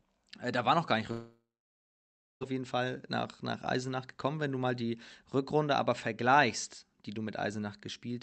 Äh, da war noch gar nicht auf jeden Fall nach, nach Eisenach gekommen. Wenn du mal die Rückrunde aber vergleichst, die du mit Eisenach gespielt